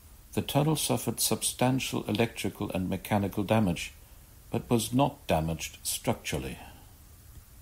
The tunnel suffered substantial electrical and mechanical damage, but was not damaged structurally.